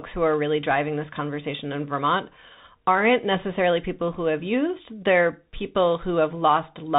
who are really driving this conversation in Vermont aren't necessarily people who have used, they're people who have lost loved